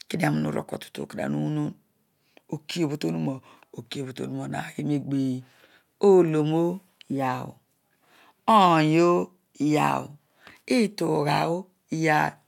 kedio aaroi umiine urol kua tutu unoon okiobho tonuna okiobho tonuna nagh negheey oolom oh iyaah ony oh iyaoh itugha oti, iyaoh